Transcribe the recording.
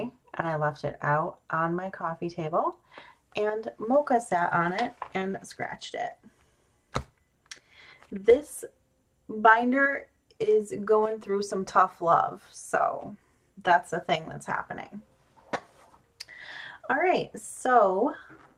and I left it out on my coffee table and Mocha sat on it and scratched it. This binder is going through some tough love, so that's the thing that's happening. All right, so